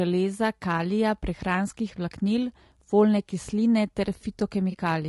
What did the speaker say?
železa, kalija, prehranskih vlaknin, folne kisline ter fitokemikalij.